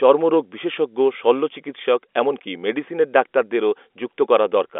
চর্মরোগ বিশেষজ্ঞ, শ‌ল্য চিকিৎসক, এমনকি মেডিসিনের ডাক্তারদেরও যুক্ত করা দরকার